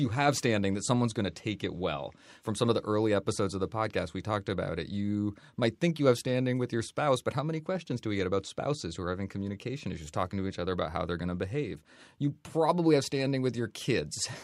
you have standing that someone's going to take it well. From some of the early episodes of the podcast we talked about it. You might think you have standing with your spouse, but how many questions do we get about spouses who are having communication issues talking to each other about how they're going to behave? You probably have standing with your kids.